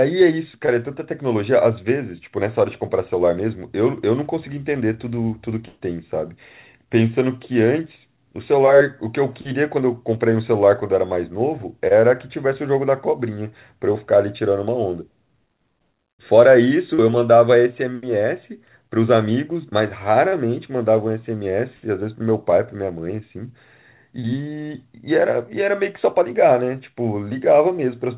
aí é isso, cara, é tanta tecnologia, às vezes, tipo, nessa hora de comprar celular mesmo, eu, eu não consigo entender tudo, tudo que tem, sabe? Pensando que antes, o celular, o que eu queria quando eu comprei um celular quando eu era mais novo, era que tivesse o jogo da cobrinha, pra eu ficar ali tirando uma onda. Fora isso, eu mandava SMS para os amigos, mas raramente mandava um SMS, às vezes pro meu pai, para minha mãe, assim. E, e, era, e era meio que só pra ligar, né? Tipo, ligava mesmo pras